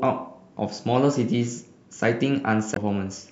out of smaller cities citing unsatisfactory performance